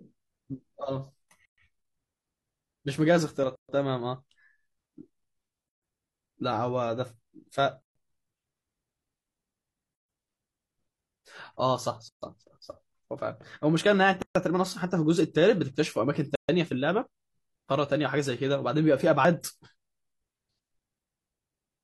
اه مش مجهز اختيارات تمام اه لا هو ده ف... ف... اه صح صح صح صح هو فعلا هو المشكلة إنها أنت تقريبا أصلا حتى في الجزء الثالث بتكتشفوا أماكن تانية في اللعبة قارة تانية وحاجة زي كده وبعدين بيبقى في أبعاد